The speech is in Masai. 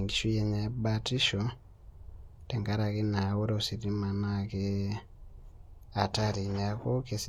enkishui enyae batisho tenkaraki naa Ore ositima naa ke atari neeku